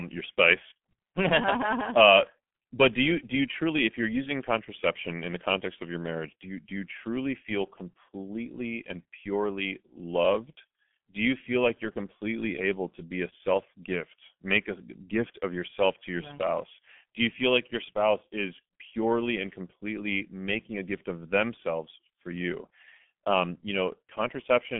them, your spice. uh, but do you do you truly, if you're using contraception in the context of your marriage, do you do you truly feel completely and purely loved do you feel like you're completely able to be a self gift make a gift of yourself to your right. spouse do you feel like your spouse is purely and completely making a gift of themselves for you um, you know contraception